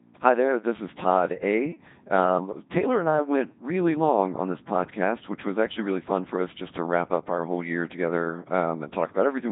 Hi there, this is Todd A. Um, Taylor and I went really long on this podcast, which was actually really fun for us just to wrap up our whole year together um, and talk about everything